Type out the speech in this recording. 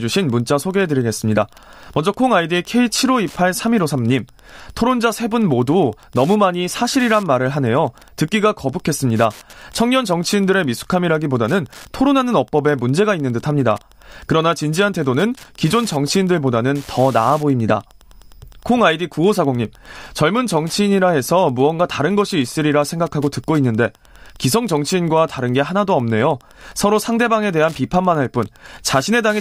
보내주신 문자 소개해드리겠습니다. 먼저 콩 아이디 K75283153님. 토론자 세 분 모두 너무 많이 사실이란 말을 하네요. 듣기가 거북했습니다. 청년 정치인들의 미숙함이라기보다는 토론하는 어법에 문제가 있는 듯 합니다. 그러나 진지한 태도는 기존 정치인들보다는 더 나아 보입니다. 콩 아이디 9540님, 젊은 정치인이라 해서 무언가 다른 것이 있으리라 생각하고 듣고 있는데, 기성 정치인과 다른 게 하나도 없네요. 서로 상대방에 대한 비판만 할 뿐, 자신의 당이